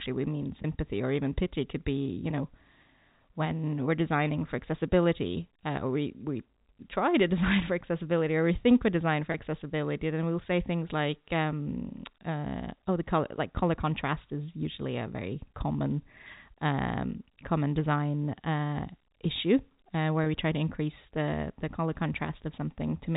we mean sympathy or even pity could be, you know, when we're designing for accessibility uh, or we, we try to design for accessibility or we think we are designed for accessibility then we'll say things like um, uh, oh the color like color contrast is usually a very common um, common design uh, issue uh, where we try to increase the the color contrast of something to